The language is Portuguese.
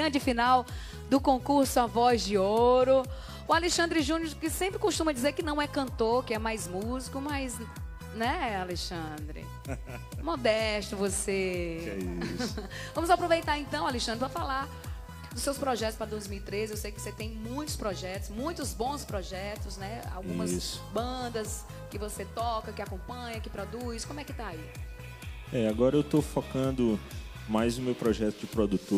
grande final do concurso A Voz de Ouro. O Alexandre Júnior, que sempre costuma dizer que não é cantor, que é mais músico, mas né, Alexandre? Modesto você. Que é isso. Vamos aproveitar então, Alexandre, para falar dos seus projetos para 2013. Eu sei que você tem muitos projetos, muitos bons projetos, né? Algumas Isso. bandas que você toca, que acompanha, que produz. Como é que tá aí? É, agora eu estou focando mais no meu projeto de produtor,